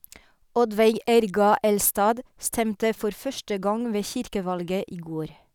Oddveig Erga Elstad stemte for første gang ved kirkevalget i går.